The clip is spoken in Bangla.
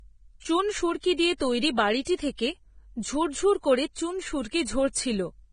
চুনসুরকি দিয়ে তৈরি বাড়িটি থেকে, ঝূর ঝূর করে চুনসুরকি ঝরছিল